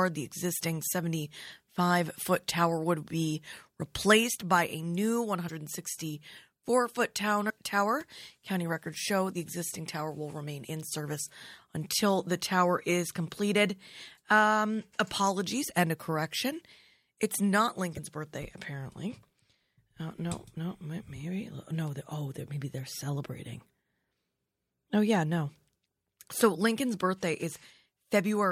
The existing 75 foot tower would be replaced by a new 160 four foot tower, tower. County records show the existing tower will remain in service until the tower is completed. Um, apologies and a correction. It's not Lincoln's birthday, apparently. Uh, no, no, maybe. No, oh, maybe they're celebrating. Oh, yeah, no. So Lincoln's birthday is February